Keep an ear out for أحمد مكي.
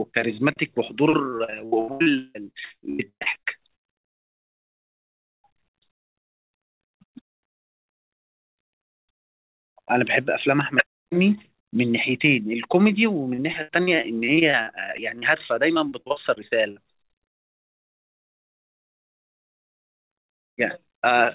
كاريزماتيك وحضور آه، وقبول آه، للضحك أنا بحب أفلام أحمد مكي من ناحيتين الكوميدي ومن الناحية التانية إن هي آه، يعني هادفة دايما بتوصل رسالة يعني آه